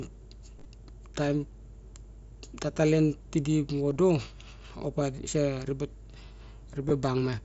taim tatalien tidi moxa do opa disa ribe bang ma,